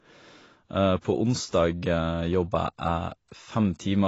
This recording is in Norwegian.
På onsdag jobba jeg fem timer.